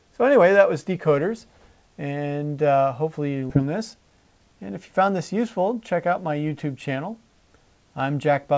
So anyway, that was decoders. And uh, hopefully you from this. And if you found this useful, check out my YouTube channel. I'm Jack